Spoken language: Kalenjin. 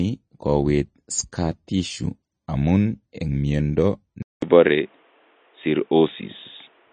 kowet scar tissue amun eng' miondo nekibore cirrhosis